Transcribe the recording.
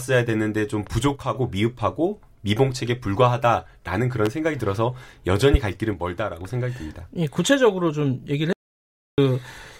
되는데 좀 부족하고 미흡하고 미봉책에 불과하다라는 그런 생각이 들어서 여전히 갈 길은 멀다라고 생각이 듭니다. 예, 구체적으로 좀 얘기를 그